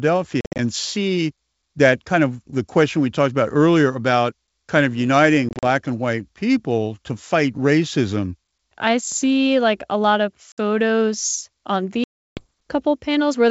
Philadelphia and see that kind of the question we talked about earlier about kind of uniting black and white people to fight racism I see like a lot of photos on these couple panels. Were